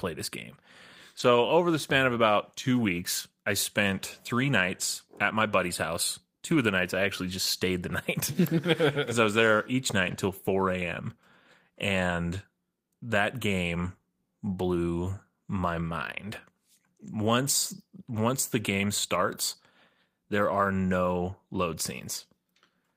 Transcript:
play this game." So over the span of about two weeks, I spent three nights at my buddy's house. Two of the nights I actually just stayed the night because I was there each night until 4 a.m. And that game blew my mind. Once once the game starts, there are no load scenes.